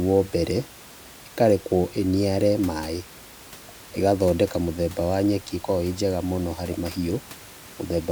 mbere ĩkarekwo ĩniare maĩ, ĩgathondeka mũthemba wa nyeki ĩkoragwo ĩĩ njega mũno harĩ mahiũ, mũthemba